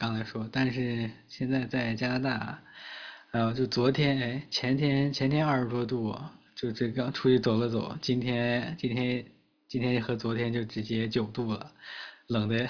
刚才说，但是现在在加拿大，然后就昨天，哎，前天前天二十多度啊，就这刚出去走了走，今天今天今天和昨天就直接九度了，冷的